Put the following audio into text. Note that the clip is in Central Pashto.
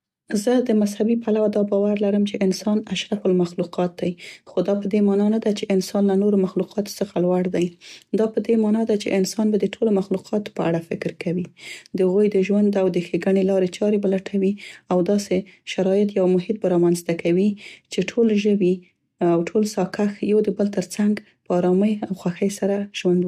زه د مذهبي پلوه دا باور لرم چې انسان اشرف المخلوقات دی خو دا په دې معنا نه ده چې انسان له نورو مخلوقاتو څخه لوړ دی. دا په دې معنا ده چې انسان به د ټولو مخلوقاتو په اړه فکر کوي. ګڼې لارې چارې به لټوي او داسې شرایط یا محیط به رامنځته کوي چې ټول ژوي د هغوی د ژوند او د ښې او ټول ساه کښ یو د بل تر څنګ په ارامۍ او خوښۍ سره ژوند